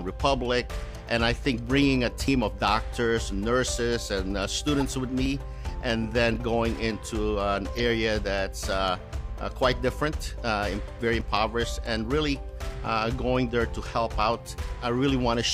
Republic, and I think bringing a team of doctors, nurses, and students with me, and then going into an area that's uh, quite different, uh, very impoverished, and really uh, going there to help out. I really want to